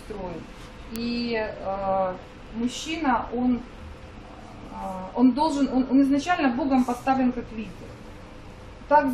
устроен. И э, мужчина, он, э, он должен, он, он изначально Богом поставлен как лидер. Так